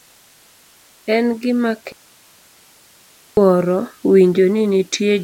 en gima wuoro winjo ni nitie